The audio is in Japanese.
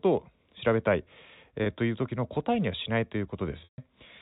とを調べたい、えー、という時の答えにはしないということですね。